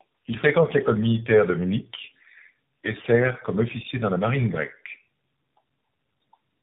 Il fréquente l'école militaire de Munich et sert comme officier dans la marine grecque.